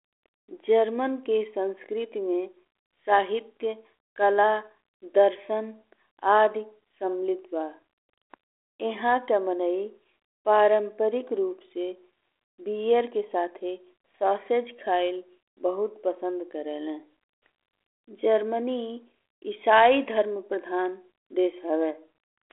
German के संस्कृति में साहित्य कला दर्शन आदी सम्मिलित बा। एहां के माने परंपरिक रूप से बीयर के साथे सॉसेज खाएल बहुत पसंद करेला। जर्मनी ईसाई धर्म प्रधान देश हवे।